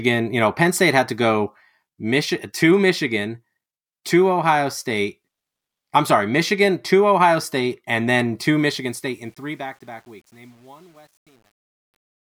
Michigan. You know, Penn State had to go to Michigan to Ohio State. I'm sorry, Michigan to Ohio State and then to Michigan State in three back-to-back weeks. Name one West team that even